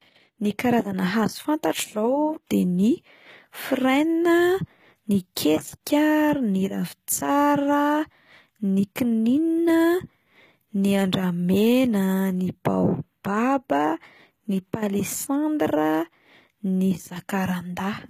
Ny karazana hazo fantatro zao de ny: frêne a, ny kesika, ny ravintsara, ny kininina, ny andramena, ny baobab a, ny palissandre a, ny zakarandaha.